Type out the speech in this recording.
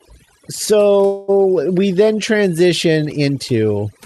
so we then transition into